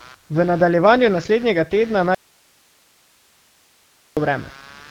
V nadaljevanju naslednjega tedna naj suho vreme.